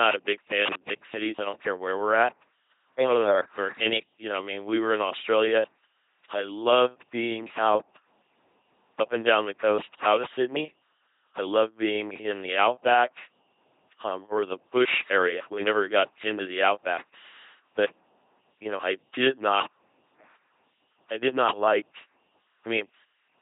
not a big fan of big cities. I don't care where we're at. Me uh, neither. Uh, or any, you know, I mean, we were in Australia. I loved being out up and down the coast out of Sydney. I loved being in the outback um, or the bush area. We never got into the outback, but you know, I did not, I did not like. I mean,